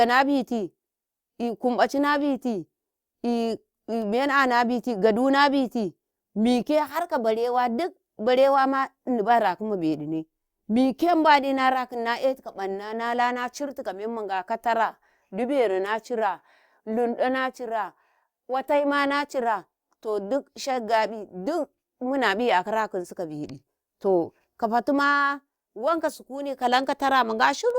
na biti kumɓaci nabiti mena'a na biti gadu na biti mike harka barewa dikh barewama Nni barakimma baɗine, mike mba narakin na etuka ƃanna Nnala na cirtikau memma Nga ga tara, dibero na cira, Nhindo na cira, kwateima na cira, to duk shaggai, duk munaƃi "ya ka rakinsu kabeɗi, to kafatimah wanka sukuni kalanka tarama Nga